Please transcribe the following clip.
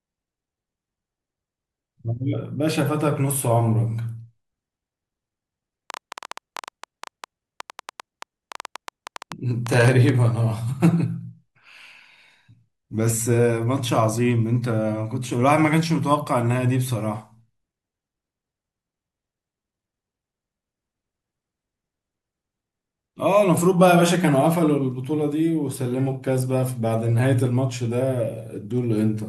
باشا فاتك نص عمرك تقريبا اه بس آه، ماتش عظيم انت ما كنتش الواحد ما كانش متوقع النهاية دي بصراحة اه المفروض بقى يا باشا كانوا قفلوا البطولة دي وسلموا الكاس بقى في- بعد نهاية الماتش ده ادوه لانتر